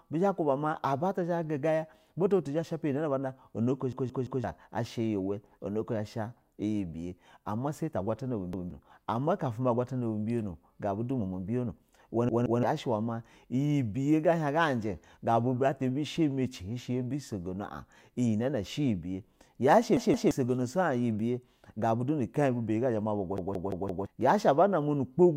bi zha ba kuba ma aba at zha a guga ya o ruga baka mu bizha ba ku ba butu butu zha shapa iyɛ na ada ana oko zha a mata ya asha iyɛ uwɛ a no oko zha ama ta asha iyɛ biyɛ, sai ta agula tana ubu biya na ama kapɛ ma agula ta na ubu biyano ga budu mama biyana, wanapo tiyashɛ uwɛ ma iyi biya ga a hin ga aji gabu gba ata hin amaci hin bisagono in iyɛ nana shɛ iyɛ ubɛ, yɛ yashɛ abu bɛ sogana shɛ a in na shɛ iyɛ biya gabu du nu kain bu bayi ga uzha ma bu gunci ga yashɛ a bana ma nu ugbo